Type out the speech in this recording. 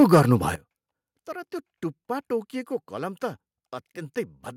गर्नुभयो तर त्यो टुप्पा टोकिएको कलम त अत्यन्तै